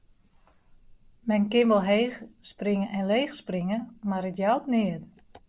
Men kin wol heech springe en leech springe, mar it jout neat.